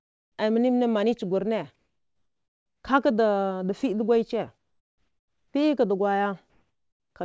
mine mine mani jugwara ni ka da ka da fdi dugwaya ci fidika dugwaya